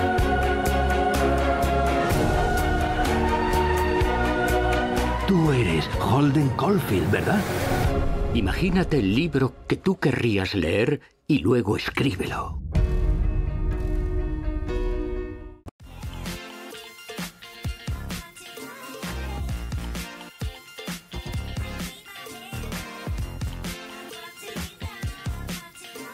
Tú eres Holden Caulfield, ¿verdad? Imagínate el libro que tú querrías leer y luego escríbelo.